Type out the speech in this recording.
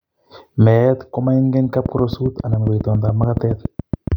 Meet komaingen kapkorosut anan ko itondab makatet.